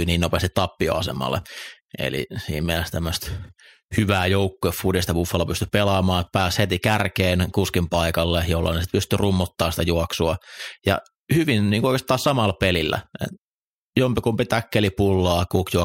niin nopeasti tappioasemalle. Eli siinä mielessä tämmöistä hyvää joukkuefudista Buffalo pystyi pelaamaan, että pääsi heti kärkeen kuskin paikalle, jolloin ne sitten pystyi rummuttaa sitä juoksua. Ja hyvin niin kuin oikeastaan samalla pelillä. Et jompikumpi täkkeli pulloa, Cook